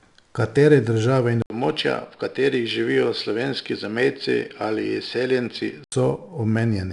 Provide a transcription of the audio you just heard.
Katere države in območja, v katerih živijo slovenski zamejci ali izseljenci, so omenjeni?